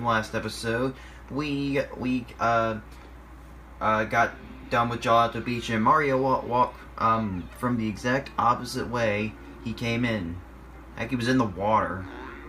the last episode, we we uh uh got done with Gelato Beach and Mario walk, walk um from the exact opposite way he came in. Like he was in the water.